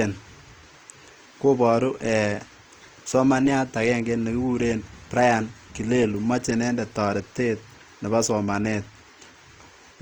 koboru eeh kipsomaniat agenge nekikuren brian kilelu moche inendet toretet nebo somanet,